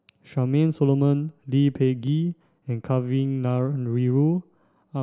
Charmaine Solomon Lee Peh Gee and Kavignareru